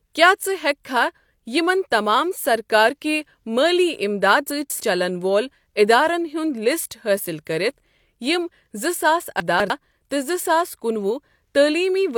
کیٛاہ ژٕ ہیٚککھا یِمَن تمام سرکار کہِ مٲلی اِمداد سٟتؠ چَلن والٮ۪ن ادارن ہُنٛد لسٹ حٲصِل کٔرتھ یِم زٕ ساس ارداہ تِہ زٕ ساس کُنوُہ تعلیٖمی